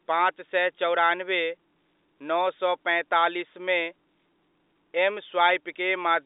पांँच सए चौरानबे, नओ सए पैंतालिसमे, एम स्वाइपके